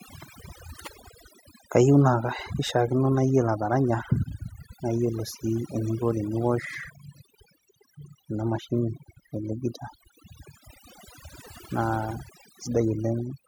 Kayieu naa ka kishiakino naa kayiolo ataranya ,nayiolosii eninko teniosh ena mashini ashu ele guitar naa kisidai oleng